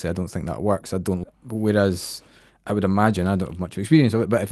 I don't think that works. I don't Whereas I would imagine, I don't have much experience of it, but if